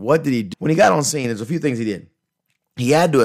What did he do? when he got on scene, there's a few things he did he had to